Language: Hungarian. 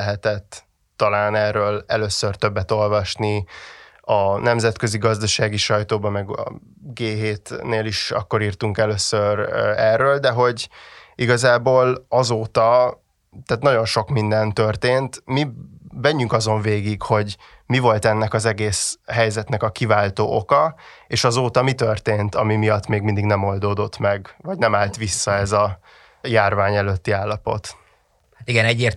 lehetett talán erről először többet olvasni, a nemzetközi gazdasági sajtóban, meg a G7-nél is akkor írtunk először erről, de hogy igazából azóta, tehát nagyon sok minden történt. Mi menjünk azon végig, hogy mi volt ennek az egész helyzetnek a kiváltó oka, és azóta mi történt, ami miatt még mindig nem oldódott meg, vagy nem állt vissza ez a járvány előtti állapot. Igen, egyértelmű,